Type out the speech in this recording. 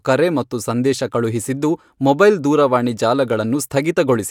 ಕರೆ ಮತ್ತು ಸಂದೇಶ ಕಳುಹಿಸಿದ್ದು ಮೊಬೈಲ್ ದೂರವಾಣಿ ಜಾಲಗಳನ್ನು ಸ್ಥಗಿತಗೊಳಿಸಿತು.